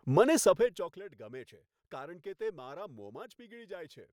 મને સફેદ ચોકલેટ ગમે છે કારણ કે તે મારા મોંમાં જ પીગળી જાય છે.